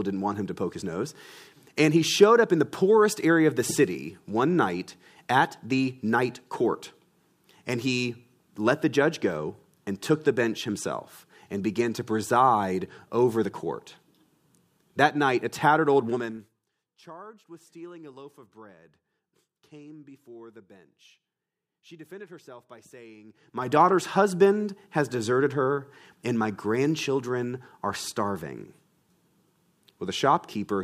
didn't want him to poke his nose. And he showed up in the poorest area of the city one night at the night court. And he let the judge go and took the bench himself and began to preside over the court. That night, a tattered old woman, charged with stealing a loaf of bread, came before the bench. She defended herself by saying, My daughter's husband has deserted her, and my grandchildren are starving. Well, the shopkeeper,